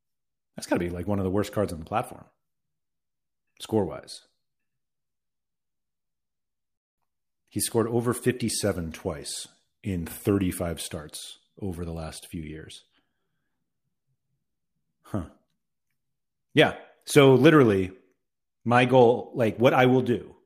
that's got to be like one of the worst cards on the platform, score wise. He scored over 57 twice in 35 starts over the last few years. Huh. Yeah. So literally, my goal, like what I will do,